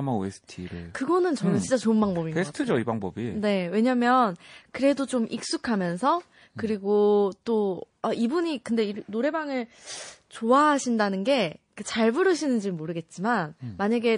OST를. 그거는 저는 음. 진짜 좋은 방법인 것 베스트죠, 이 방법이. 네, 왜냐면 그래도 좀 익숙하면서 음. 그리고 또 아, 이분이 근데 이, 노래방을 좋아하신다는 게잘 그 부르시는지 모르겠지만 음. 만약에